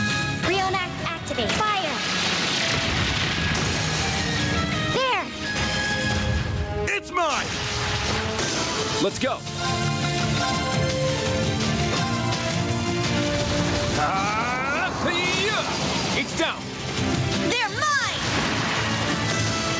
Reenact activate. Fire! There! It's mine! Let's go! Ah, it's down! They're mine!